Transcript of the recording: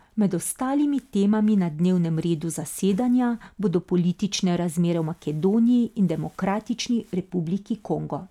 Med ostalimi temami na dnevnem redu zasedanja bodo politične razmere v Makedoniji in Demokratični republiki Kongo.